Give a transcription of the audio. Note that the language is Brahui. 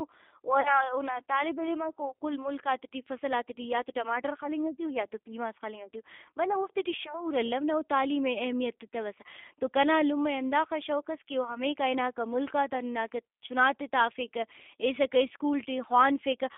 او او ہرا اونا طالب علماکو کل ملکاتے ٹی فصلاتے ٹی یا تو ٹماٹر خلنگ ٹی او یا تو پیماز خلنگ ٹی او۔ مطلب اوفتے ٹی شعور الو نہ او تعلیم ئے اہمیت تتوسہ تو کنا لمہ ئے ہنداخہ شوق اس او ہمیکا ہناکہ ملکاتان ہناکہ چُھناتے تا ہفیکہ ایسکہ اسکول ٹی خوانفیکہ